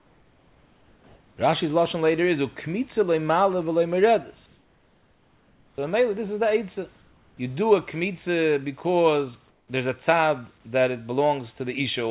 Rashi's Lashon later is, ukmitze le'male v'le So Mele, this is the Eitzah. You do a kmitza because there's a tzad that it belongs to the Isha